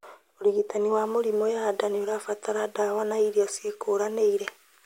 ũrigitani wa mĩrimũ ya nda noĩbatare ndawa na irio ciĩkũranĩire